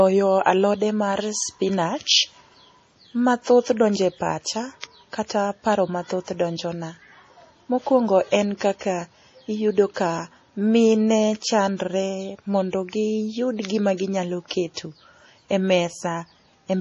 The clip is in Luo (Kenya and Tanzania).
doyo alode mar spinach, ma thoth donjo e pacha, kata paro mathoth donjona. Mokwongo en kaka, iyudo ka mine chandore mondo giyud gima ginyalo keto e mesa e